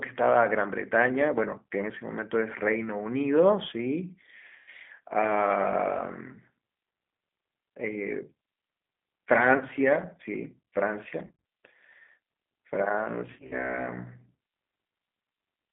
que estaba Gran Bretaña, bueno, que en ese momento es Reino Unido, ¿sí? Ah, eh, Francia, sí, Francia, Francia, mm,